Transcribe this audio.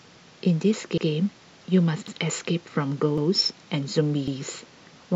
in this game you must escape from ghosts and zombies while